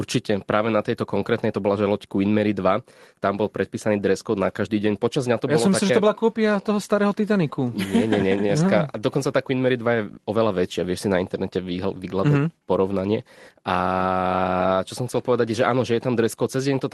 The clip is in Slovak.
Určite, práve na tejto konkrétnej to bola želoť Queen Mary 2, tam bol predpísaný dress code na každý deň. Počas dňa to ja bolo som také... že to bola kópia toho starého Titaniku. Nie, nie, nie, dneska. A dokonca tá Queen Mary 2 je oveľa väčšia, vieš si na internete vyhľadať mm-hmm. porovnanie. A čo som chcel povedať je, že áno, že je tam dress code, cez deň to